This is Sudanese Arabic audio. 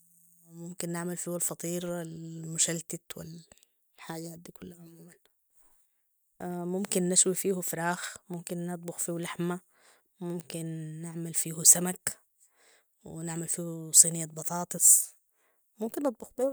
ممكن نعمل فيو الفطير المشلت والحاجات دي كلها عموماً ممكن نشوي فيه فراخ ممكن نطبخ فيه لحمة ممكن نعمل فيه سمك ونعمل فيو صينية بطاطس وممكن نطبخ